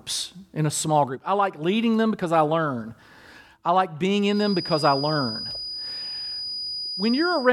groups, in a small group. I like leading them because I learn. I like being in them because I learn. When you're